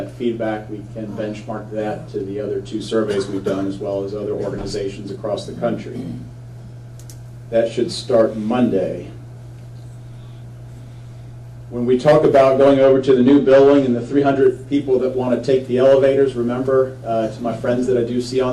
that feedback. We can benchmark that to the other two surveys we've done as well as other organizations across the country. That should start Monday. When we talk about going over to the new building and the 300 people that want to take the elevators, remember uh, to my friends that I do see on